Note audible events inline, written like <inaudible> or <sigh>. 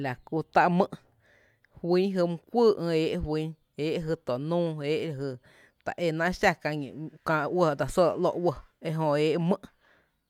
La kú tá’ mý’ juýn jy mý kuýý ÿÿ’ éé’ juýn, éé’ jy tonúú, éé’ jy ta é náá’ xá kää <hesitation> kää uɇ, kää dse só dse ¿ló uɇ, ejö éé’ mý’.